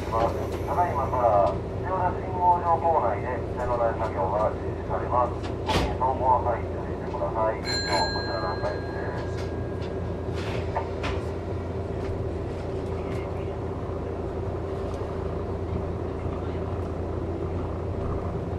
ます。ただいまから、必要な信号場構内で、手のな作業が実施されます。ご検討後は、はい、注意してください。以上、こちらの会です。